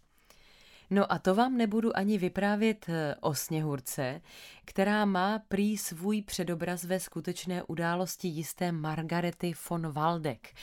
No a to vám nebudu ani vyprávět eh, o sněhurce, která má prý svůj předobraz ve skutečné události jisté Margarety von Waldeck.